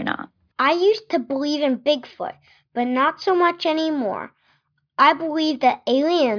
not. I used to believe in Bigfoot, but not so much anymore. I believe that aliens